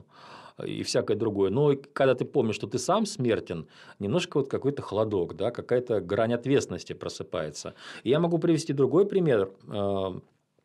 э, и всякое другое. Но когда ты помнишь, что ты сам смертен, немножко вот какой-то холодок, да, какая-то грань ответственности просыпается. И я могу привести другой пример